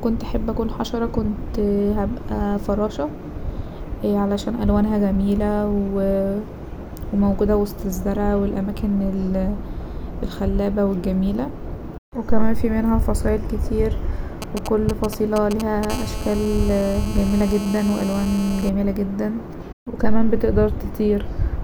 كنت احب اكون حشرة كنت هبقى فراشة علشان الوانها جميلة و موجودة وسط الزرع والأماكن الخلابة والجميلة وكمان فيه منها فصايل كتير وكل فصيلة ليها أشكال جميلة جدا وألوان جميلة جدا وكمان بتقدر تطير